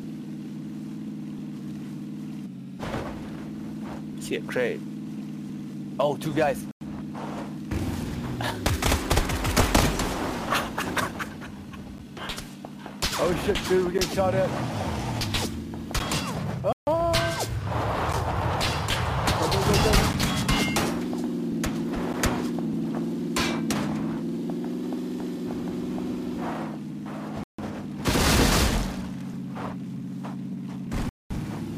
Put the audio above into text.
See a crate. Oh, two guys. Oh shit, dude, we're getting shot at. Ah!